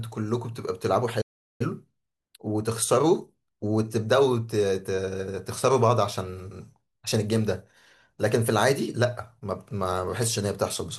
انتوا كلكم بتبقى بتلعبوا حلو وتخسره وتبداوا ت- ت- تخسروا بعض عشان عشان الجيم ده لكن في العادي لا ما ب- ما بحسش ان هي بتحصل